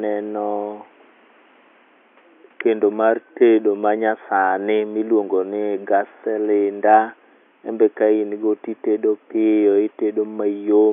aneno kendo mar tedo manyasani miluongo ni gas cylinder. En be kain go to itedo piyo, itedo mayom